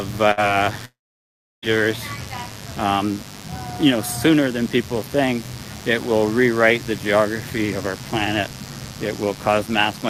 uh, meters, um, you know, sooner than people think, it will rewrite the geography of our planet. It will cause mass